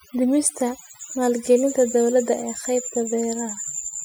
Dhimista maalgelinta dawladda ee qaybta beeraha.